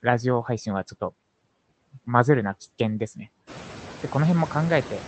ラジオ配信はちょっと混ぜるな危険ですね。で、この辺も考えて、